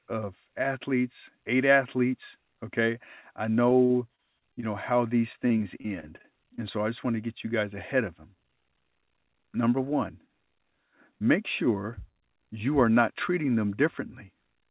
of athletes, eight athletes, okay, I know, you know, how these things end. And so I just want to get you guys ahead of them. Number one, make sure you are not treating them differently.